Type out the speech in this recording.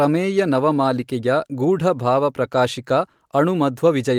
ಗೂಢಭಾವಪ್ರಕಾಶಿಕಾ ಅಣುಮಧ್ವವಿಜಯಃ